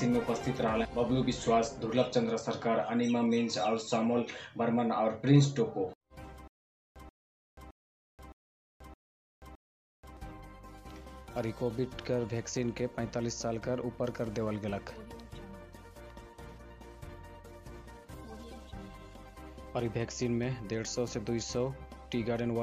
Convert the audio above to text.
में उपस्थित रहा बबलू विश्वास दुर्लभ चंद्र सरकार अनिमा मिंज और सामोल बर्मन और प्रिंस टोपो और कोविड कर वैक्सीन के 45 साल कर ऊपर कर देवल गलक और वैक्सीन में 150 से 200 टी गार्डन